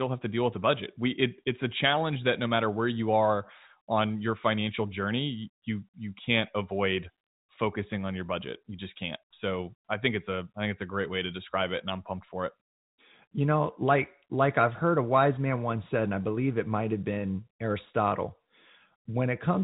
have to deal with the budget. We it, it's a challenge that no matter where you are on your financial journey, you you can't avoid focusing on your budget. You just can't. So I think it's a I think it's a great way to describe it and I'm pumped for it. You know, like like I've heard a wise man once said and I believe it might have been Aristotle, when it comes